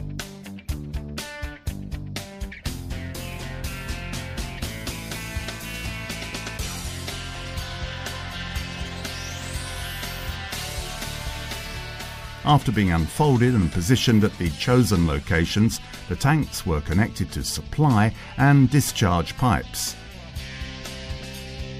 After being unfolded and positioned at the chosen locations, the tanks were connected to supply and discharge pipes.